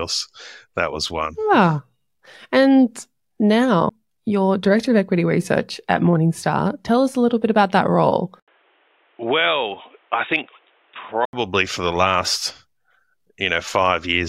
deals. That was one. Yeah. And now your Director of Equity Research at Morningstar. Tell us a little bit about that role. Well, I think probably for the last you know five years